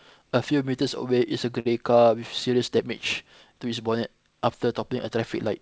a few metres away is a grey car with serious damage to its bonnet after toppling a traffic light